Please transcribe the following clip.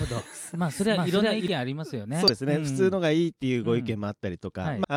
ほど。まあそれはいろんな意見ありますよね。そですね、うん、普通のがいいっていうご意見もあったりとか、うんはい、まあ